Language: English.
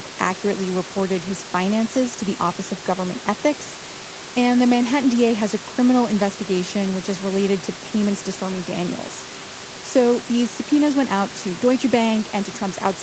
accurately reported his finances to the Office of Government Ethics. And the Manhattan DA has a criminal investigation which is related to payments to Stormy Daniels. So these subpoenas went out to Deutsche Bank and to Trump's outside